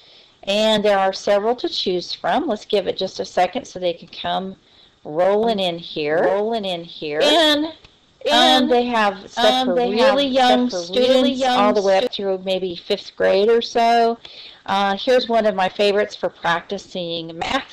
and there are several to choose from. Let's give it just a second so they can come rolling in here. And um, they have stuff for really young students all the way up through maybe fifth grade or so. Uh, here's one of my favorites for practicing math